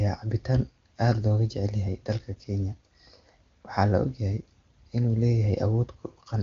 ayaa ah cabitaan aad looga jecel yahay dalka Kenya, waxaana la og yahay in uu leeyahay awood uu ku